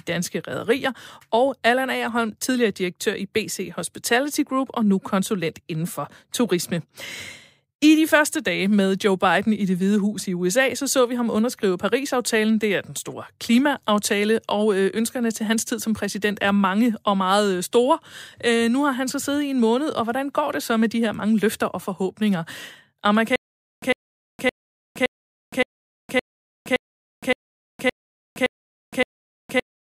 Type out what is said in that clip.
Danske Rederier, og Allan Agerholm, tidligere direktør i BC Hospitality Group og nu konsulent inden for turisme. I de første dage med Joe Biden i det hvide hus i USA, så så vi ham underskrive Paris-aftalen. Det er den store klimaaftale, og øh, ønskerne til hans tid som præsident er mange og meget øh, store. Øh, nu har han så siddet i en måned, og hvordan går det så med de her mange løfter og forhåbninger? Amerikanerne kontantbeløb